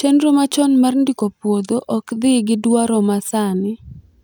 Chenro machon mar ndiko puodho ok dhi gi dwaro masani